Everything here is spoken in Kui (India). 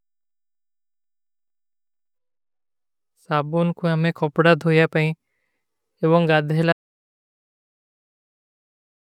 ସାବୁନ କୋ ହମେଂ ଖୋପଡା ଧୋଯା ପାଈଂ ଏବଂଗ ଅଧ୍ଯାଲା